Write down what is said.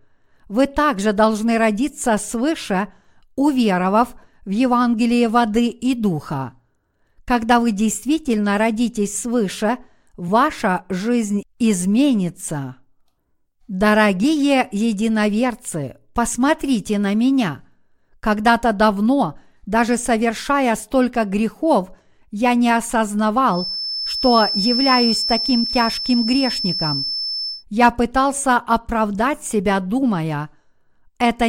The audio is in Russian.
Вы также должны родиться свыше, уверовав в Евангелие воды и духа. Когда вы действительно родитесь свыше, ваша жизнь изменится. Дорогие единоверцы, посмотрите на меня. Когда-то давно, даже совершая столько грехов, я не осознавал – что являюсь таким тяжким грешником. Я пытался оправдать себя, думая, это